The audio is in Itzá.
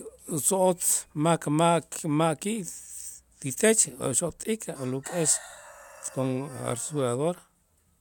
utzo'otz mak ma'-ma'ki' ti tech o xot'ik aluk'es con rasuradora.